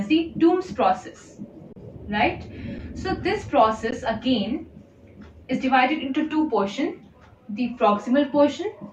the Tomes process, right? So this process again is divided into two portions, the proximal portion